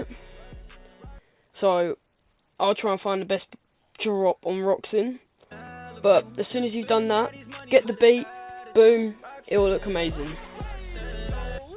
So I'll try and find the best drop on Roxanne. But as soon as you've done that, get the beat, boom, it will look amazing.